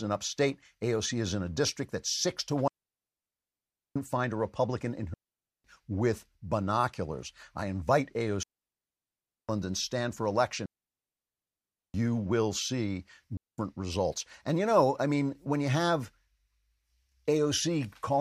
and upstate. AOC is in a district that's six to one find a Republican in her with binoculars. I invite AOC Island and stand for election You will see different results. And you know, I mean, when you have AOC calling